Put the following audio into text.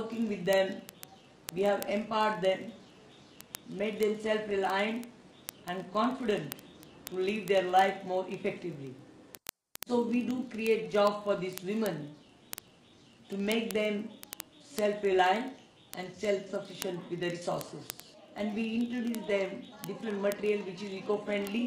working with them, we have empowered them, made them self-reliant and confident to live their life more effectively. So we do create job for these women to make them self-reliant and self-sufficient with the resources. And we introduce them different material which is eco-friendly